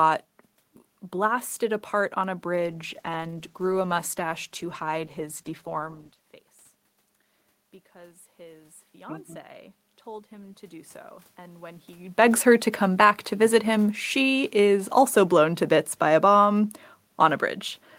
got blasted apart on a bridge and grew a mustache to hide his deformed face because his mm-hmm. fiance mm-hmm. told him to do so. And when he begs her to come back to visit him, she is also blown to bits by a bomb on a bridge.